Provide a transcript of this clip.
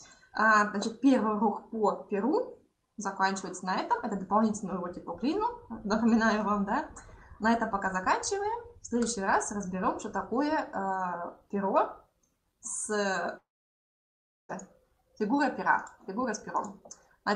А, значит, первый урок по Перу заканчивается на этом. Это дополнительные уроки типа по клину, напоминаю вам, да. На этом пока заканчиваем. В следующий раз разберем, что такое э, перо с Фигура пера. Фигура с пером. На